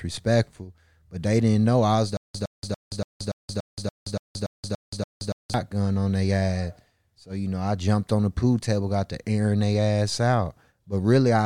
disrespectful, but they didn't know I was the shotgun on their ass so, you know, I jumped on the pool table, got the airing their ass out. But really, I